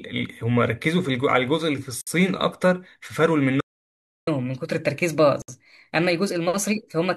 ال- هم ركزوا في الجو... على الجزء اللي في الصين اكتر ففرول منهم من كتر التركيز باظ اما الجزء المصري فهم